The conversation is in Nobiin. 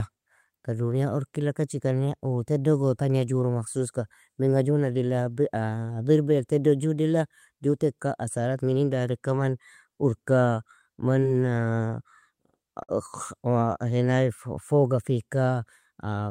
dunya orkilla kachikani uu tedogo tagna juru mahsuska, minga ju nadilea? birbel tedog judilea ju teka asarat minin dareka man urka, man fooga fika